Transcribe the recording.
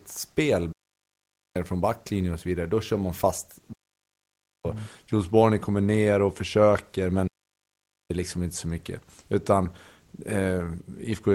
spel, från backlinjen och så vidare. Då kör man fast och mm. Jules Barney kommer ner och försöker men liksom inte så mycket. Utan eh, IFK